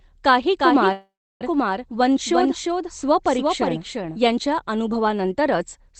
काही कुमार वंशोध स्वपरीक्षण याच्या अनुभवानंतरच